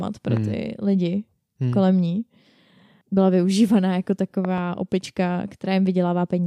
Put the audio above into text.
pro hmm. ty hmm. lidi hmm. kolem ní. Byla využívaná jako taková opička, která jim vydělává